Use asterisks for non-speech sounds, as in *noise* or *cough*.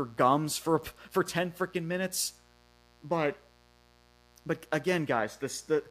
gums for *laughs* for 10 freaking minutes but but again, guys, this the